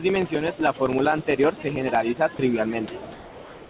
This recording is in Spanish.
dimensiones la fórmula anterior se generaliza trivialmente.